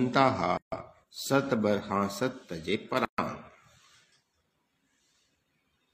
सत बरहा सत तजे परान